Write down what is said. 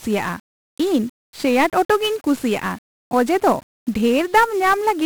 ᱠᱩᱥᱤᱭᱟᱜᱼᱟ, ᱤᱧ ᱥᱮᱭᱟᱨᱰ ᱚᱴᱳᱜᱮᱧ ᱠᱩᱥᱤᱭᱟᱜᱼᱟ ᱚᱡᱮᱫᱚ ᱰᱷᱮᱨ ᱫᱟᱢ ᱧᱟᱢ ᱞᱟᱹᱜᱤᱫ